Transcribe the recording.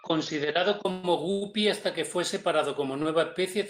Considerado como guppy hasta que fue separado como nueva especie